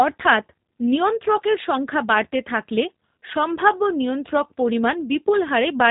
অর্থাৎ, নিয়ন্ত্রকের সংখ্যা বাড়তে থাকলে সম্ভাব্য নিয়ন্ত্রক পরিমাণ বিপুল হারে